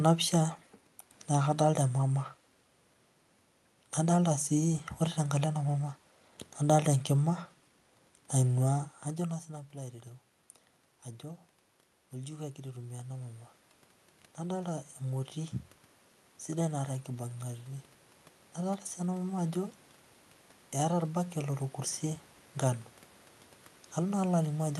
tena pisha na kadolta emama, nadolta si ore tenkalo ena mama na nadolta enkima naingua ajo na sinanu lairereu ajo oljiko engira atumia ena mama nadolta emoti sidai naata enkibungati nadol si nemmama ajo eta olbaket